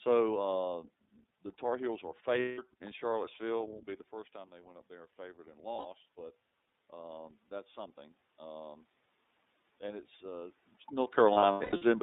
So uh, the Tar Heels are favored in Charlottesville. Won't be the first time they went up there favored and lost, but um, that's something. Um, and it's uh, North Carolina is in